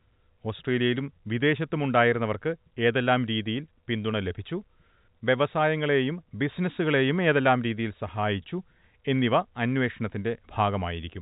ഓസ്ട്രേലിയയിലും വിദേശത്തുമുണ്ടായിരുന്നവർക്ക് ഏതെല്ലാം രീതിയിൽ പിന്തുണ ലഭിച്ചു വ്യവസായങ്ങളെയും ബിസിനസ്സുകളെയും ഏതെല്ലാം രീതിയിൽ സഹായിച്ചു എന്നിവ അന്വേഷണത്തിന്റെ ഭാഗമായിരിക്കും